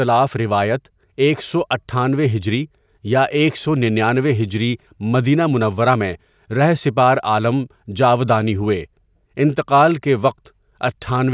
روایت ایک سو اٹھانوے ہجری یا ایک سو ننانوے ہجری مدینہ منورہ میں رہ سپار عالم جاودانی ہوئے، انتقال کے وقت اٹھانوے